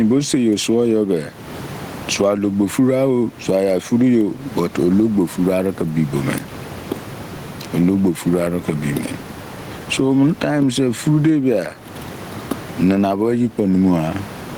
bo sei o suo yo be. Zua ologbo furugha o. Zua yai furu yi o, but ologbo furu-ari ki bi bo me. Ologbo furu-ari ki bi bo me. Ologbo furu ari ki bi me so, omini tain mini se, furu de bia, nanabo eyi kpo numugha.